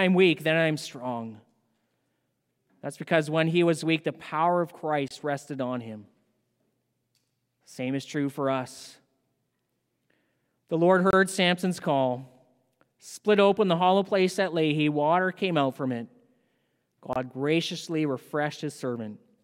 am weak, then I am strong. That's because when he was weak, the power of Christ rested on him. Same is true for us. The Lord heard Samson's call, split open the hollow place that Lehi, water came out from it. God graciously refreshed his servant.